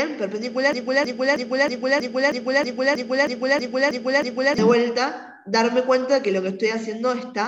¿bien? Perpendicular de vuelta darme cuenta que lo que estoy haciendo está